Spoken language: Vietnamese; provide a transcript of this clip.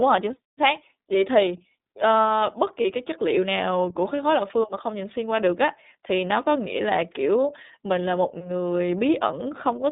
rồi chính xác vậy thì ờ, bất kỳ cái chất liệu nào của cái khối lập phương mà không nhìn xuyên qua được á thì nó có nghĩa là kiểu mình là một người bí ẩn không có